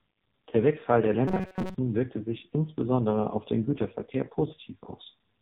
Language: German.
Der Wegfall der Ländergrenzen wirkte sich insbesondere auf den Güterverkehr positiv aus.